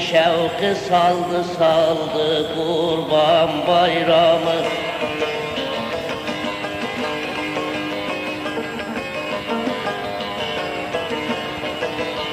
şevkı saldı saldı kurban bayrağı